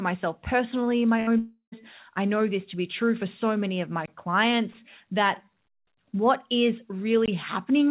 myself personally in my own I know this to be true for so many of my clients that what is really happening